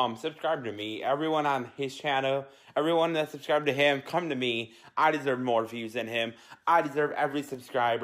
Um, subscribe to me. Everyone on his channel, everyone that subscribed to him, come to me. I deserve more views than him. I deserve every subscriber.